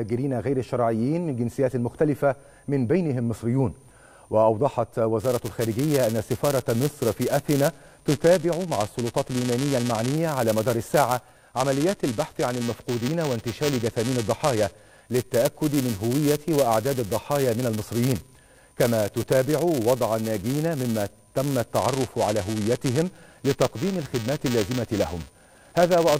المهاجرين غير الشرعيين من جنسيات مختلفة من بينهم مصريون وأوضحت وزارة الخارجية أن سفارة مصر في أثينا تتابع مع السلطات اليونانية المعنية على مدار الساعة عمليات البحث عن المفقودين وانتشال جثامين الضحايا للتأكد من هوية وأعداد الضحايا من المصريين كما تتابع وضع الناجين مما تم التعرف على هويتهم لتقديم الخدمات اللازمة لهم هذا